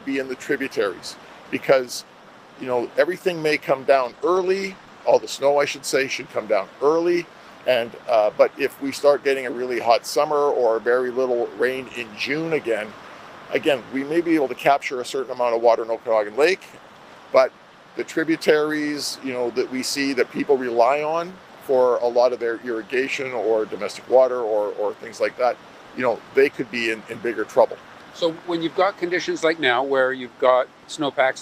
be in the tributaries because you know everything may come down early all the snow i should say should come down early and uh, but if we start getting a really hot summer or very little rain in June again, again we may be able to capture a certain amount of water in Okanagan Lake, but the tributaries you know that we see that people rely on for a lot of their irrigation or domestic water or, or things like that, you know they could be in, in bigger trouble. So when you've got conditions like now where you've got snowpacks